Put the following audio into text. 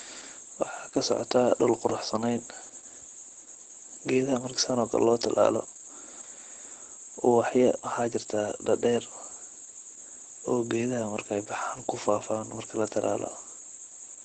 waxaa kasocotah dhul quraxsaneyn . Gedaha marki san oo kale lotalalo ubaxya waxaa jirtah dader oo gedaha markay baxan kufafan marki latalalo,